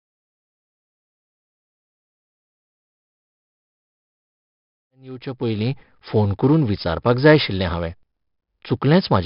खरें तुजें, gas connection नव्या नाम्याचेर घालपाक इतल्या पयसुल्ल्यान येवचे पयलीं फोन करून विचारपाक जाय आशिल्लें हावें. चुकलेंच म्हाजें.